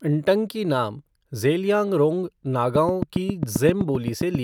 न्टंकी नाम ज़ेलियांगरोंग नागाओं की ज़ेम बोली से लिया